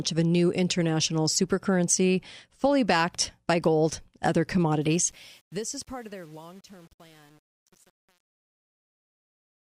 of a new international supercurrency fully backed by gold other commodities. This is part of their long term plan to supplant the U.S. and the dollar